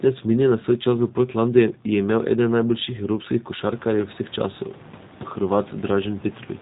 spomine na svoj čas v Portlandu je imel eden najboljših evropskih košarkarjev vseh časov, Hrvat Dražen Petrović.